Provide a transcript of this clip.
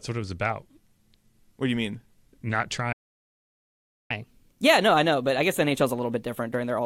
what it was about. What do you mean? Not trying. Yeah, no, I know, but I guess the NHL's a little bit different during their All